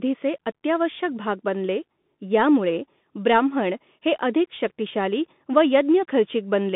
विधीचे अत्यावश्यक भाग बनले यामुळे ब्राह्मण हे अधिक शक्तीशाली व यज्ञ खर्चिक बनले.